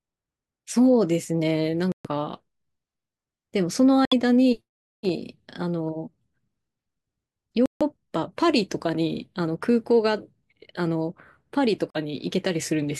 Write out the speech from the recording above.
そうですねなんかでもその間にあのヨロッパ、パリとかに、あの、空港が、あの、パリとかに行けたりするんで